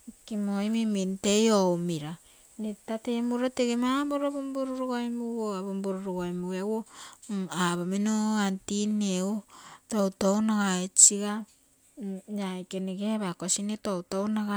nkimoi mimmitei aumira. mne tata temuro tege mau morilo punpunnu goimuguo, pumpuru rugoimugu egu aponino oo aunty mne egu toutou nagai siga. ia aike nege apakosine toutou nagai